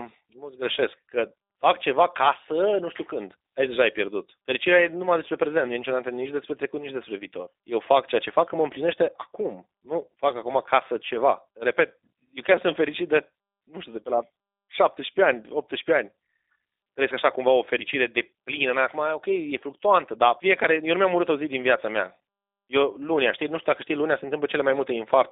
mulți greșesc, că fac ceva ca să nu știu când. Aici deja ai pierdut. Fericirea e numai despre prezent, nu e niciodată nici despre trecut, nici despre viitor. Eu fac ceea ce fac, mă împlinește acum. Nu fac acum acasă ceva. Repet, eu chiar sunt fericit de, nu știu, de pe la 17 ani, 18 ani. Trăiesc așa cumva o fericire de plină. acum, ok, e fluctuantă, dar fiecare... Eu nu mi-am urât o zi din viața mea. Eu, lunea, știi? Nu știu dacă știi, lunea se întâmplă cele mai multe infarturi,